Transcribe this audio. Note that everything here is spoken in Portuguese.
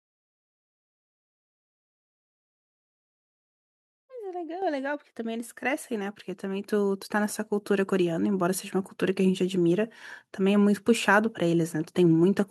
Mas é legal, é legal, porque também eles crescem, né? Porque também tu, tu tá nessa cultura coreana, embora seja uma cultura que a gente admira, também é muito puxado pra eles, né? Tu tem muita